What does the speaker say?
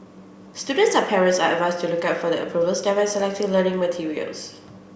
students and parents are advised to look out for the approval stamp when selecting learning materials